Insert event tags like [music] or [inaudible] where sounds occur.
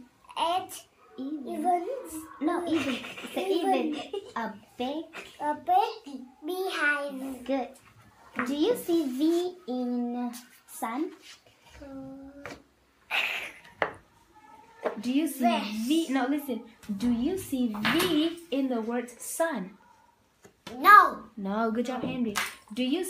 even. No, even. It's [laughs] even. even. A big. A big beehive. Good. Do you see V in sun? Do you see V? No, listen. Do you see V in the word sun? No. No, good job, Henry. Do you